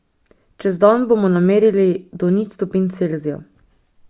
Čez dan bomo namerili do nič stopinj Celzija.